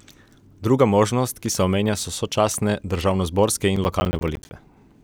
Druga možnost, ki se omenja so sočasne državnozborske in lokalne volitve.